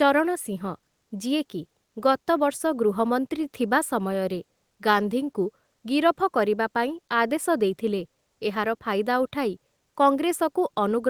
ଚରଣ ସିଂହ, ଯିଏକି ଗତ ବର୍ଷ ଗୃହମନ୍ତ୍ରୀ ଥିବା ସମୟରେ ଗାନ୍ଧୀଙ୍କୁ ଗିରଫ କରିବା ପାଇଁ ଆଦେଶ ଦେଇଥିଲେ, ଏହାର ଫାଇଦା ଉଠାଇ କଂଗ୍ରେସକୁ ଅନୁଗ୍ରହ